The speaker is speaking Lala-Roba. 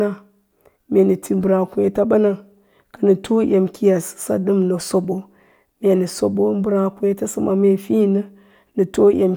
mee nə ti mbəráá kwééta banə nə tii em kiiyasəsa nə soɓo, mee nə sobon mee mbəráá kwéétasəma yi fírnə na too em